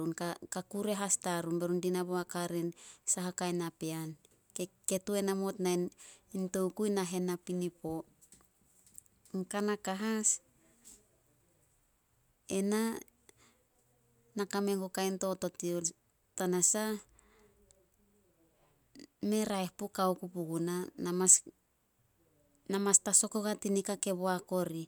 run, ka- ka kure as diarun be run dina boak hare saha kain na pean. Ke- ke tuan namot nain tokui nahen napinipo. Kana ka as, ena, na kame guo kain totot i tanasah mei raeh puh kao ku puguna. Na mas- na mas tasok ogua ta nika ke boak orih.